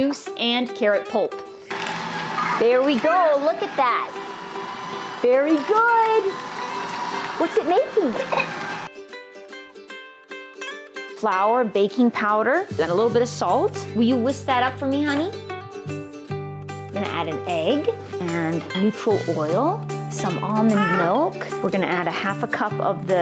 juice and carrot pulp. There we go, look at that. Very good. What's it making? Flour, baking powder, and a little bit of salt. Will you whisk that up for me, honey? I'm gonna add an egg and neutral oil, some almond milk. We're gonna add a half a cup of the